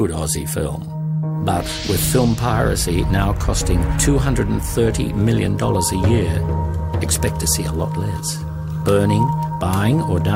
Aussie film. But with film piracy now costing $230 million a year, expect to see a lot less. Burning, buying, or